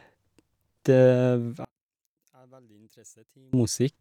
det v æ Jeg er veldig interessert i musikk.